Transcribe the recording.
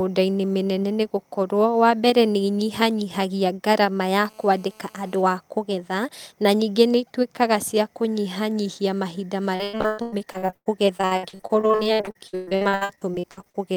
mĩgunda-inĩ mĩnene nĩ gũkorwo, wa mbere nĩ inyihanyihagia ngarama ya kwandĩka andũ a kũgetha, na ningĩ nĩ ituĩkaga cia kũnyihanyihia mahinda marĩa matũmĩkaga kũgetha angĩkorwo nĩ andũ kĩũmbe maratũmĩka kũgetha.